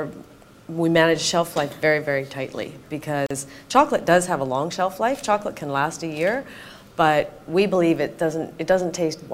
we manage shelf life very, very tightly because chocolate does have a long shelf life. Chocolate can last a year, but we believe it doesn't, it doesn't taste